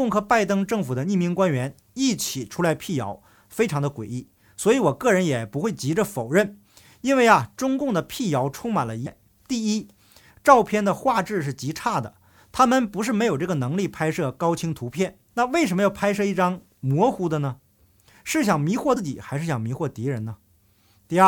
共和拜登政府的匿名官员一起出来辟谣，非常的诡异。所以我个人也不会急着否认，因为啊，中共的辟谣充满了疑点。第一，照片的画质是极差的，他们不是没有这个能力拍摄高清图片，那为什么要拍摄一张模糊的呢？是想迷惑自己，还是想迷惑敌人呢？第